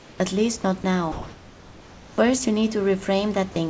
at least not now. First, you need to reframe that